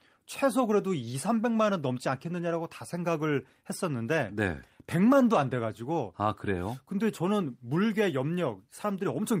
최소 그래도 2, 300만 원 넘지 않겠느냐라고 다 생각을 했었는데 네. 100만도 안 돼 가지고 아, 그래요? 근데 저는 물개 염력 사람들이 엄청